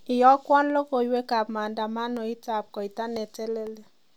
Iyokwo logoiwekab maandamanoitab koita niteleli